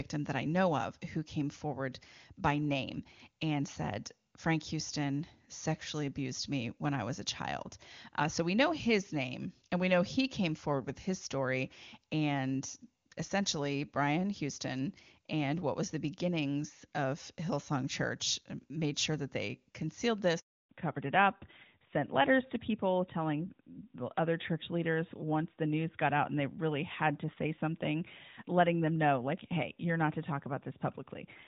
victim that I know of who came forward by name and said, Frank Houston sexually abused me when I was a child. Uh, so we know his name and we know he came forward with his story. And essentially, Brian Houston and what was the beginnings of Hillsong Church, um, made sure that they concealed this, covered it up, sent letters to people telling the other church leaders once the news got out and they really had to say something, letting them know, like, hey, you're not to talk about this publicly.